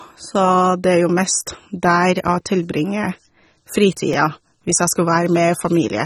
Så det er jo mest der jeg tilbringer fritida, hvis jeg skal være med familie.